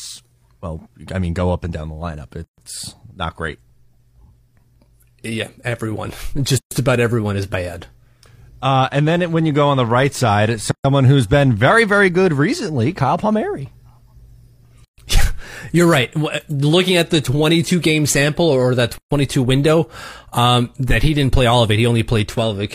well, I mean, go up and down the lineup. It's not great. Yeah, everyone, just about everyone is bad. Uh, and then it, when you go on the right side, someone who's been very, very good recently, Kyle Palmieri. You're right. Looking at the 22 game sample or that 22 window, um, that he didn't play all of it. He only played 12 of it because